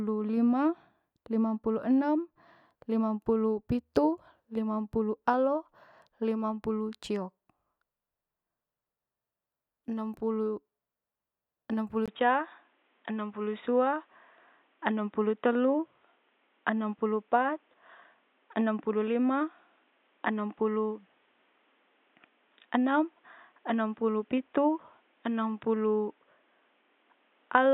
lima limampulu enem limampulu pitu limampulu alo limampulu ciok enempulu enempulu ca enempulu sua enempulu telu enempulu pat enempulu lima enempulu enem enempulu pitu enempulu alo